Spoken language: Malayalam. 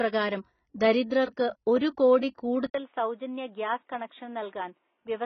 പ്രകാരം ദരിദ്രർക്ക് ഒരു കോടി കൂടുതൽ സൗജന്യ ഗ്യാസ് കണക്ഷൻ നൽകാൻ